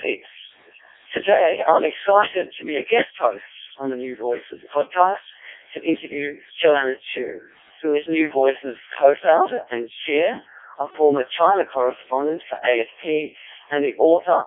Today, I'm excited to be a guest host on the NüVoices podcast to interview Joanna Chiu, who is New Voices co-founder and chair a former China correspondent for AFP and the author